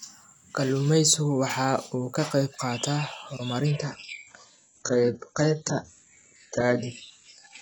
Kalluumaysigu waxa uu ka qayb qaataa horumarinta qaybta